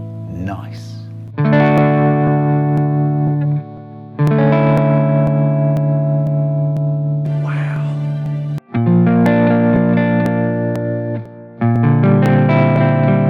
Nice.